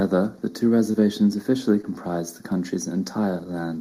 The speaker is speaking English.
Together, the two reservations officially comprise the county's entire land